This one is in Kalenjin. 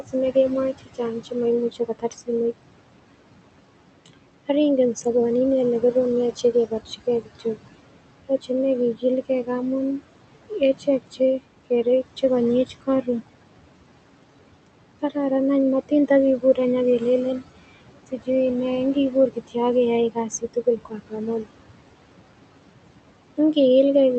iney kemwoe chechang chemoimuche kotar simoit, oreingen soboni iney kole korom yoche keborechige kityo, yoche iney kigilge ngamun ichek che konyech koron, kararan any matiny tokibur any ak kelelen sijui ne ingibur kityo ak keyoe kasit tugul kwa pamoja, ingikilke